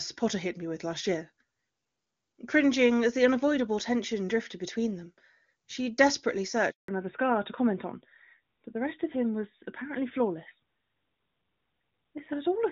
Potter hit me with last year. Cringing as the unavoidable tension drifted between them, she desperately searched another scar to comment on, but the rest of him was apparently flawless. Is that all of